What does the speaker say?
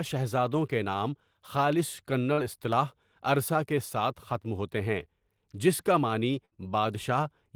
شہزادوں کے نام خالص کنڑ اصطلاح 'ارسا' کے ساتھ ختم ہوتے ہیں، جس کا معنی 'بادشاہ'